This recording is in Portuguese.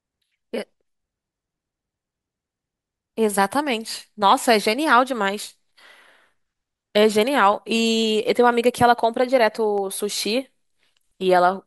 E- Exatamente. Nossa, é genial demais. É genial. E eu tenho uma amiga que ela compra direto sushi e ela